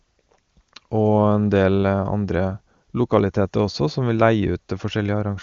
Og en del andre lokaliteter også, som vi leier ut til forskjellige